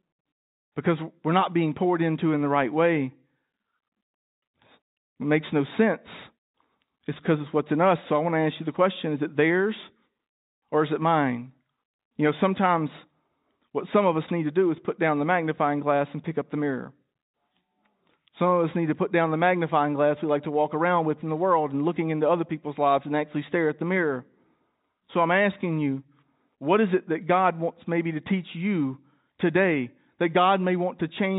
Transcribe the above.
because we're not being poured into in the right way. It makes no sense. It's because it's what's in us. So I want to ask you the question is it theirs or is it mine? You know, sometimes what some of us need to do is put down the magnifying glass and pick up the mirror. Some of us need to put down the magnifying glass we like to walk around with in the world and looking into other people's lives and actually stare at the mirror. So I'm asking you, what is it that God wants maybe to teach you today that God may want to change